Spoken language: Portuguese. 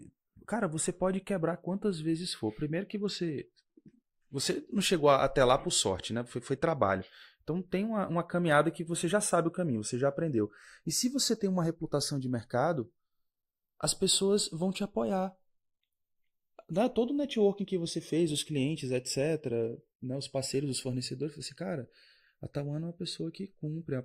cara, você pode quebrar quantas vezes for. Primeiro que você você não chegou até lá por sorte, né? Foi, foi trabalho. Então tem uma, uma, caminhada que você já sabe o caminho, você já aprendeu. E se você tem uma reputação de mercado, as pessoas vão te apoiar. Né? Todo o networking que você fez, os clientes, etc., né? os parceiros, os fornecedores, você, assim, cara, a Tawana é uma pessoa que cumpre, é uma